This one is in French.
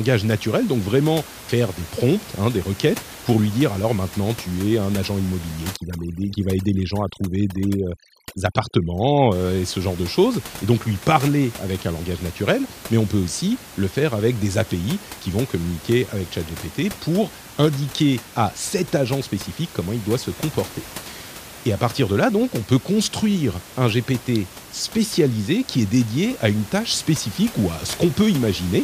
langage naturel, donc vraiment faire des prompts, hein, des requêtes, pour lui dire alors maintenant tu es un agent immobilier qui va m'aider, qui va aider les gens à trouver des euh, appartements euh, et ce genre de choses, et donc lui parler avec un langage naturel, mais on peut aussi le faire avec des API qui vont communiquer avec ChatGPT pour indiquer à cet agent spécifique comment il doit se comporter. Et à partir de là, donc, on peut construire un GPT spécialisé qui est dédié à une tâche spécifique ou à ce qu'on peut imaginer